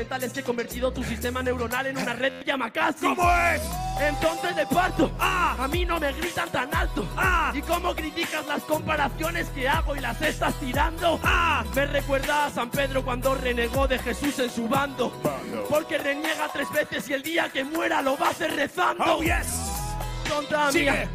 mentales que he convertido tu sistema neuronal en una red yamakasi. ¿Cómo es? Entonces de parto, ah, a mí no me gritan tan alto, ah. y cómo criticas las comparaciones que hago y las estás tirando, ah, me recuerda a San Pedro cuando renegó de Jesús en su bando, porque reniega tres veces y el día que muera lo va a hacer rezando. Oh, yes. Tonta